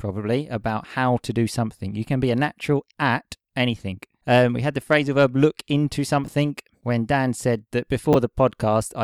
probably, about how to do something. You can be a natural at anything. Um, we had the phrasal verb look into something when Dan said that before the podcast, I